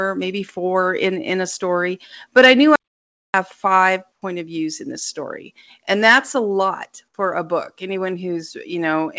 maybe four in in a story. But I knew have five point of views in this story, and that's a lot for a book. Anyone who's you know